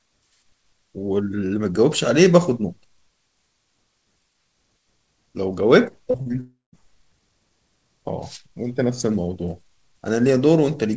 واللي ما تجاوبش عليه باخد نقطة لو جاوبت تاخد انت النقطة اه وانت نفس الموضوع انا ليا دور وانت ليك